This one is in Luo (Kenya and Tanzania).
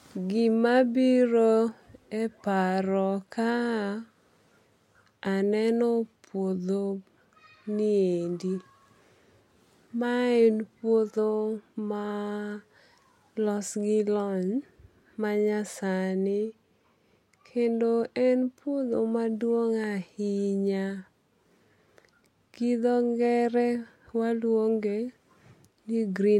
Gima biro e paro ka aneno puodho niendi. Ma en puodho ma los gi lony manyasani kendo en puodho maduong' ahinya. Gi dho ngere waluonge ni